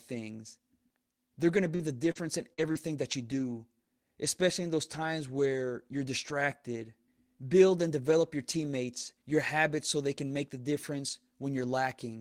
things. They're going to be the difference in everything that you do, especially in those times where you're distracted. Build and develop your teammates, your habits, so they can make the difference when you're lacking.